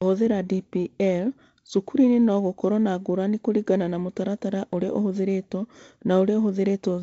Kũhũthĩra DPL cukuru-inĩ no gũkorũo na ngũrani kũringana na mũtaratara ũrĩa ũhũthĩrĩtwo na ũrĩa ũhũthĩrĩtwo